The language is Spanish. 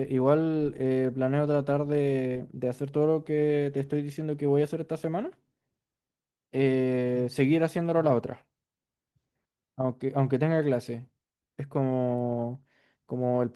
igual eh, planeo tratar de, de hacer todo lo que te estoy diciendo que voy a hacer esta semana, eh, seguir haciéndolo la otra, aunque, aunque tenga clase. Es como, como el